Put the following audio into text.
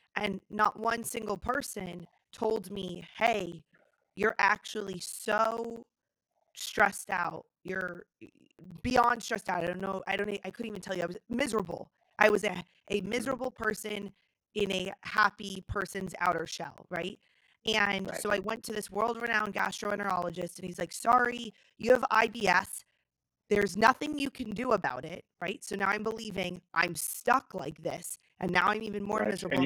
And not one single person told me, "Hey, you're actually so stressed out. You're beyond stressed out. I don't know. I don't. I couldn't even tell you. I was miserable. I was a a mm-hmm. miserable person in a happy person's outer shell, right? And right. so I went to this world renowned gastroenterologist, and he's like, Sorry, you have IBS. There's nothing you can do about it. Right. So now I'm believing I'm stuck like this. And now I'm even more right. miserable. And,